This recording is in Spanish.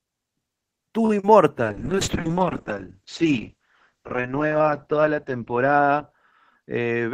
tu inmortal, nuestro inmortal, sí, renueva toda la temporada